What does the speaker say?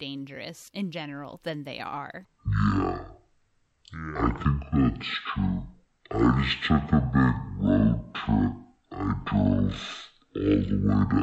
dangerous in general than they are. Yeah. Yeah. I think that's true. I just took a big road trip. I drove all the way to